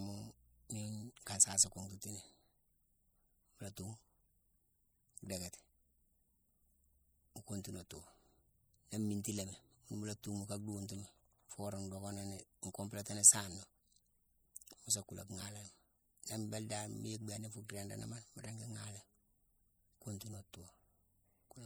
mine nka nsaasi konghtiti ni. Mu la tungh, dhéckati. Mu kontina thoo. Nii mmiti lami, mune mu la tunghmi ka dhuntimi foo worama dhocka nini, mkompléta ni saane, musa kuulé ghalaghi. Nii mbéle dan mu yick bhééna fuu linranamo ni, mu ringi ghanlé, kontinua thoo.